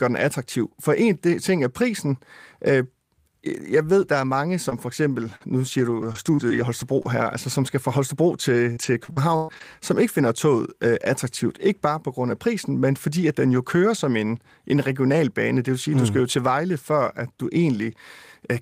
gøre den attraktiv? For en ting er prisen. Øh, jeg ved, der er mange, som for eksempel, nu siger du studiet i Holstebro her, altså som skal fra Holstebro til, til København, som ikke finder toget øh, attraktivt. Ikke bare på grund af prisen, men fordi at den jo kører som en, en regional bane. Det vil sige, mm. du skal jo til Vejle, før at du egentlig Øh,